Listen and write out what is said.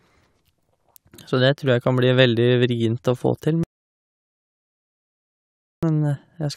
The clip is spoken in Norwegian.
Så det tror jeg kan bli veldig vrient å få til, men jeg